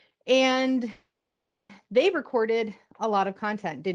And they recorded a lot of content, didn't